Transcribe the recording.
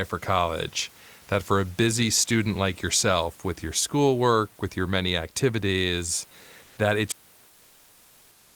for college that for a busy student like yourself with your schoolwork, with your many activities that it's to